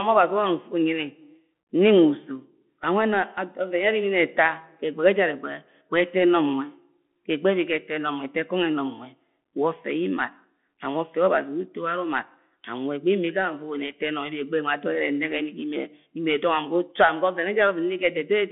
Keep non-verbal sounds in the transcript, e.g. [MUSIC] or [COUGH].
yẹ ọbazi uwọni ufu unyi ni ni-nwa uso wang nwe ẹna ad ọvẹn yẹ ẹrimini ẹta ẹgbẹgẹ ẹjara ẹgbẹgẹ wa ẹtọ ẹnọm nwẹ ga ẹgbẹ ẹbi ga ẹtọ ẹnọm ga ẹtọkọngọ ẹnọm nwẹ wa ọfẹ yẹ mat and wa ọfẹ yẹ ọbazi utọwarẹ umat and wa ẹgbẹ mi gang nwẹ [UNINTELLIGIBLE] imiẹ dọng am ga utu am ga ọvẹn ẹjara ọvẹn ere ni ga ẹdẹ dẹd